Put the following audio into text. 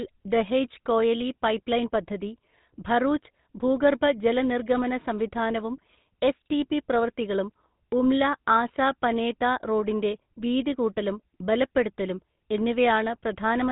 ദഹേജ് കോയലി പൈപ്പ്ലൈൻപദ്ധതി, ഭറൂച്ച് ഭൂഗർഭ ജലനിർഗമനസംവിധാനവും എസ്ടിപി പ്രവൃത്തികളും, ഉംല്ല ആസാ പനേത റോഡിന്റെ വീതികൂട്ടലും ബലപ്പെടുത്തലും എന്നിവയാണു പ്രധാനമന്ത്രി